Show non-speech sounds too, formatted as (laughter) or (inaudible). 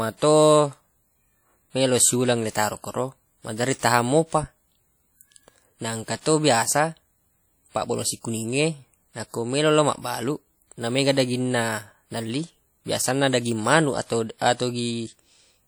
to (noise) melo siuleng le itaro koro maderri tahang mopa na engka to biasa pabbalu nasi kuningnge narekko meloq lo mabbalu na mega daginna nelli biasanna daging manuq ato gi